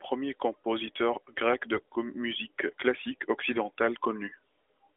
premier compositeur grec de musique classique occidentale connu.